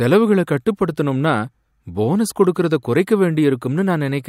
செலவுகள கட்டுப்படுத்தணும்னா போனஸ் கொடுக்கறத குறைக்க வேண்டியிருக்கும்னு நான் நினைக்கிறேன்